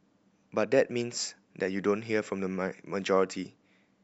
but that means that you don't hear from the majority